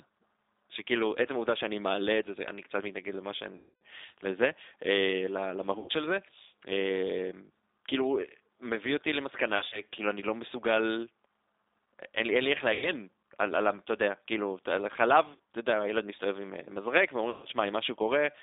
שכאילו, עצם העובדה שאני מעלה את זה, זה אני קצת מתנגד למה שאני, לזה, אה, למהות של זה, אה, כאילו, מביא אותי למסקנה שכאילו אני לא מסוגל, אין לי, אין לי איך להגן על, על, אתה יודע, כאילו, על החלב, אתה יודע, הילד מסתובב עם אה, מזרק, ואומרים תשמע, אם משהו קורה,